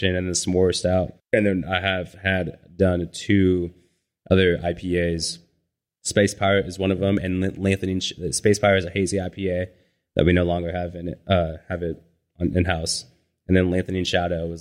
and the S'more Stout. And then I have had done two other IPAs. Space Pirate is one of them, and lengthening sh- Space Pirate is a hazy IPA that we no longer have in it, uh, have it in house. And then Lengthening Shadow was